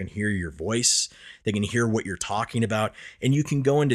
can hear your voice, they can hear what you're talking about, and you can go into